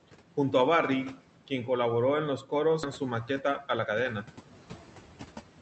Junto a Barri, quien colaboró en los coros su maqueta a la cadena.